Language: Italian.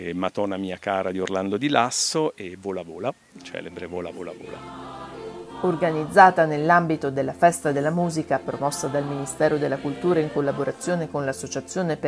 Matona mia cara di Orlando di Lasso e Vola Vola, celebre Vola Vola Vola. Organizzata nell'ambito della Festa della Musica promossa dal Ministero della Cultura in collaborazione con l'Associazione per